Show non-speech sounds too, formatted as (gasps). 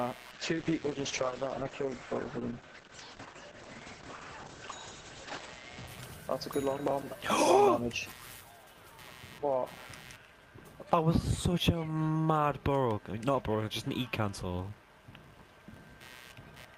two people just tried that and I killed both of them. That's a good long bomb. (gasps) damage. What? That was such a mad burrow. Not a burrow, just an e-cancel. Fuck's